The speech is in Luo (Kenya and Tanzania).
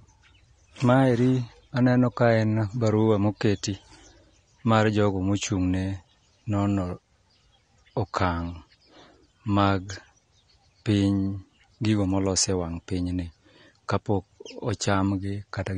Maeri aneno ka en barua moketi mar jogo mochung' ne nono okang' mag piny gigo molos e wang' pinyni. Kapok ocham gi kata